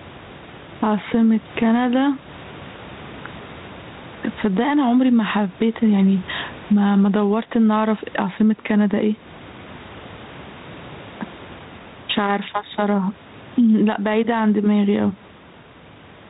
عاصمة كندا تصدق انا عمري ما حبيت يعني ما ما دورت ان اعرف عاصمة كندا ايه مش عارفة بصراحة أمم، لا بعيدة عن دماغي اوي